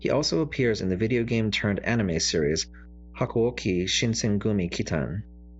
He also appears in the video-game-turned-anime series "Hakuouki Shinsengumi Kitan".